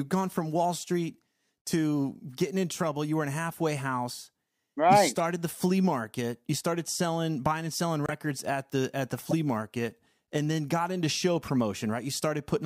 gone from Wall Street to getting in trouble. You were in a halfway house. Right. You started the flea market. You started selling, buying and selling records at the at the flea market, and then got into show promotion. Right. You started putting